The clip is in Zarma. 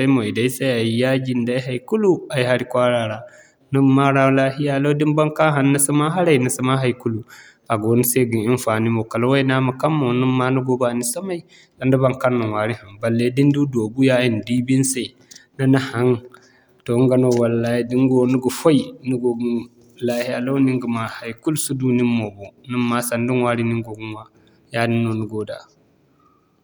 mo. I du ay se ay yaaji da ay haikulu ay hari kwaara ra ni ma mara lafiya lau da ni ban ka haŋ ni si ma haray ni si ma haikulu a go ni se ga hinfaani mo kala wayna ma kaŋ mo ni ma'ma ni go baani samay sanda baŋkaŋ n'a ɲwaari haŋ. Balle da ni du doobu ya i na diibi ni se ni'na haŋ, toh ɲga no wallahi da ni go ni ga foy, ni gin lafiya lau no ni ga ma a haikulu si du nin mo boŋ ni ma'ma sanda ɲwaari no nigo ga ɲwa yaadin no ni go daa.